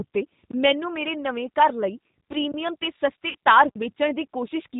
ਉੱਤੇ ਮੈਨੂੰ ਮੇਰੇ ਨਵੇਂ ਘਰ ਲਈ ਪ੍ਰੀਮੀਅਮ 'ਤੇ ਸਸਤੇ ਤਾਰ ਵੇਚਣ ਦੀ ਕੋਸ਼ਿਸ਼